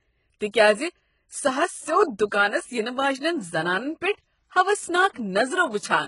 تکیازِ سہاوسد دکانس ینہٕ واجنین زنانن پیٹھ ہاوسناک نظرو وچھان۔